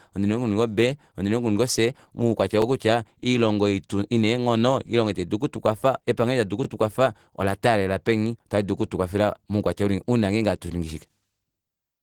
ondina okuninga b ondina okuninga c moukwatya ou kutya oilongo ei ina eenghono oilongo ei taidulu okutukwafa epangelo eli tali dulu okutukwafa ola taalela peni otalidulu okutukwafela ouna ngenge hatuningi shike